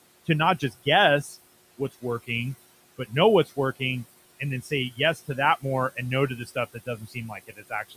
to not just guess what's working, but know what's working and then say yes to that more and no to the stuff that doesn't seem like it. It's actually